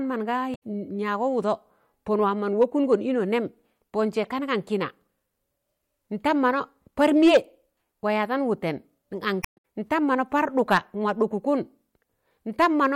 man ga nyaagọ wụdọ pọn waam man wọkụngọn ịnọ nẹm pọn sẹ kan gan kịna ntam mana par mịyẹ wa yaadan wụtẹn n'aṇ Ntam mana par ɗụka nwa dụkụkụn, ntam mana